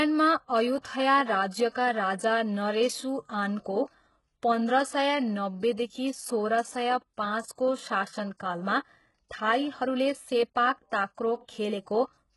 Ayutthaya राज्यका राजा नरेसुआनको पन्ध्र सय नब्बेदेखि सोह्र सय पाँचको शासनकालमा थाईहरूले सेपाक ताक्रो खेलेको